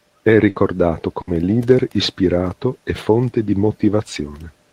È ricordato come leader ispirato e fonte di motivazione.